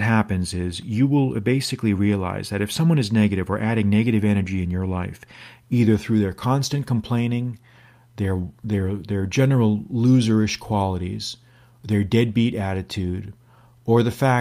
happens is you will basically realize that if someone is negative or adding negative energy in your life, either through their constant complaining, their their their general loserish qualities, their deadbeat attitude, or the fact